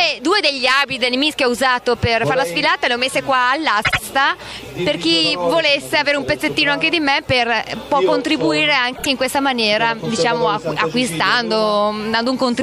due, due, degli abiti del Miss che ho usato per fare la sfilata le ho messe qua all'asta per chi volesse avere un pezzettino anche di me per può contribuire contribuire anche in questa maniera, diciamo acquistando, mm, dando un